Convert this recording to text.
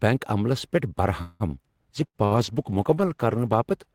bank عملس پیٹھ برہم زِ پاس بُک مكمل كرنہٕ باپت